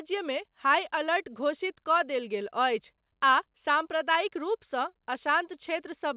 राज्यमे high alert घोषितकऽ देल गेल अछि, आ साम्प्रदायिक रूपसँ अशान्त क्षेत्र